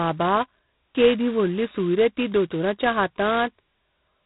बाबा, केदी व्हडली सूय रे ती दोतोराच्या हातांत!